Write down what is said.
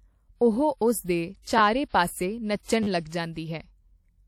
ਉਹ ਉਸ ਦੇ ਚਾਰੇ ਪਾਸੇ ਨੱਚਣ ਲੱਗ ਜਾਂਦੀ ਹੈ।